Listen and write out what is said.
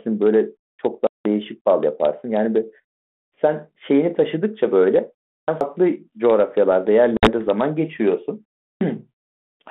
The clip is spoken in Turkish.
böyle çok değişik bal yaparsın. Yani bir, sen şeyini taşıdıkça böyle hem farklı coğrafyalarda, yerlerde zaman geçiriyorsun.